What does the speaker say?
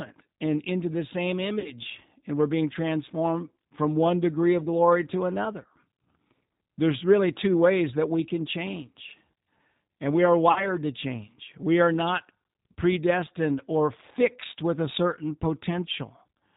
and into the same image. And we're being transformed from one degree of glory to another. There's really two ways that we can change. And we are wired to change. We are not predestined or fixed with a certain potential.